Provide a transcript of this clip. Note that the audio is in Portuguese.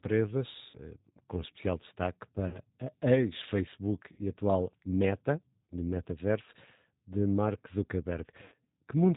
empresas, eh, com especial destaque para a ex-Facebook e atual Meta, de metaverso, de Mark Zuckerberg. Que mundo